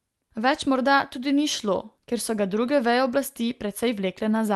Več morda tudi ni šlo, ker so ga druge veje oblasti precej vlekle nazaj.